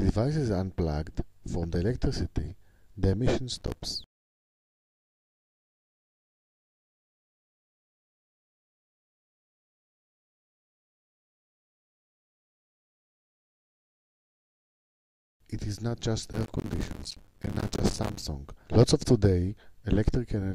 device is unplugged from the electricity, the emission stops. It is not just air conditions and not just Samsung. Lots of today electric and